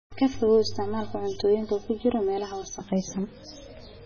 Ka fogow isticmaalka cuntooyinka ku jiray meelaha wasakhaysan.